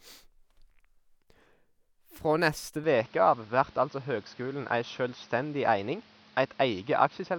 Frå neste veke av vert altså høgskulen ei sjølvstendig eining, eit eige